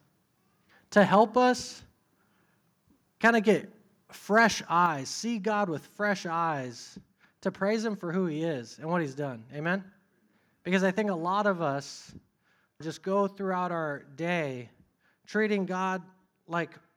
to help us kind of get fresh eyes, see God with fresh eyes, to praise Him for who He is and what He's done. Amen? Because I think a lot of us just go throughout our day treating God like